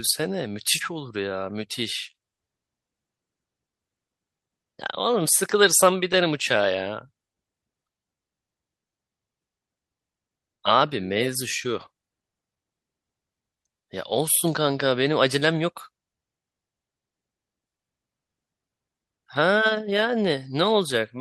düşünsene müthiş olur ya müthiş. Ya oğlum sıkılırsam binerim uçağa ya. Abi mevzu şu. Ya olsun kanka benim acelem yok. Ha yani ne olacak? Ben